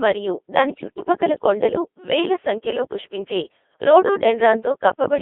మరియు దాని చుట్టుపక్కల కొండలు వేల సంఖ్యలో పుష్పించే రోడోడెండ్రాన్తో కప్పబడి